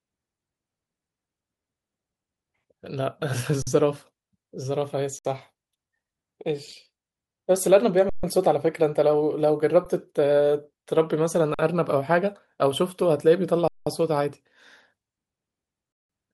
لا الزرافة الزرافة هي صح ايش بس الأرنب بيعمل صوت على فكرة أنت لو لو جربت ت- تربي مثلا أرنب أو حاجة أو شفته هتلاقيه بيطلع صوت عادي